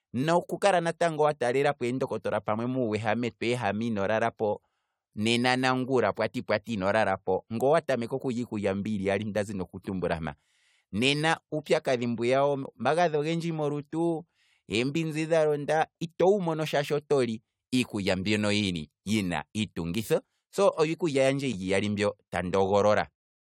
nokukala wa talelapo eendokotola napamwe muu wehame tweehama ino lalapo, nena nangula pwati pwati ino lalapo, ngoo wa tameke okulya iikulya yili iyali ndazi noku tumbula mpa, nena uupyakadhi mbwiya womagadhi ogendji molutu, eembinzi dha londa, itoyi mono shaashi otoli iikulya mbiya yina iitungitho, so, oyo iikulya yandje yili iyali mbyoo tando golola.